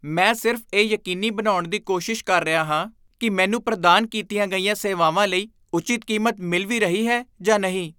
ਮੈਂ ਸਿਰਫ਼ ਇਹ ਯਕੀਨੀ ਬਣਾਉਣ ਦੀ ਕੋਸ਼ਿਸ਼ ਕਰ ਰਿਹਾ ਹਾਂ ਕਿ ਮੈਨੂੰ ਪ੍ਰਦਾਨ ਕੀਤੀਆਂ ਗਈਆਂ ਸੇਵਾਵਾਂ ਲਈ ਉਚਿਤ ਕੀਮਤ ਮਿਲ ਵੀ ਰਹੀ ਹੈ ਜਾਂ ਨਹੀਂ।